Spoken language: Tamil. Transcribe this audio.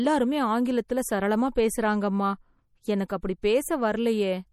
எல்லாருமே ஆங்கிலத்துல சரளமா பேசறாங்கம்மா... எனக்கு அப்டி பேச வரலயே...